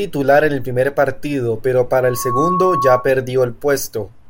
titular en el primer partido pero para el segundo ya perdió el puesto.